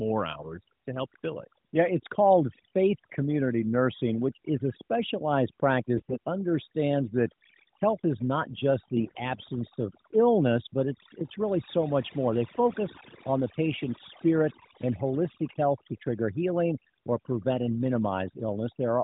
more hours to help fill it. Yeah, it's called Faith Community Nursing, which is a specialized practice that understands understands that health is not just the absence of illness, but it's it's really so much more. They focus on the patient's spirit and holistic health to trigger healing or prevent and minimize illness. There are